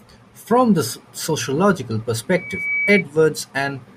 From this sociological perspective, Edwards and